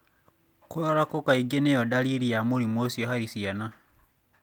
Kũrarako kaingĩ niyo dariri ya mũrimũ ucio harĩ ciana.